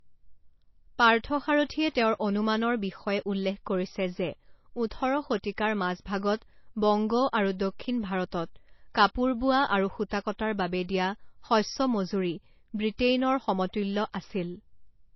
পাৰ্থসাৰথিয়ে তেওঁৰ অনুমানৰ বিষয়ে উল্লেখ কৰিছে যে ওঠৰ শতিকাৰ মাজভাগত বংগ আৰু দক্ষিণ ভাৰতত কাপোৰ বোৱা আৰু সূতা কটাৰ বাবে দিয়া শস্য মজুৰি ব্ৰিটেনইৰ সমতুল্য আছিল।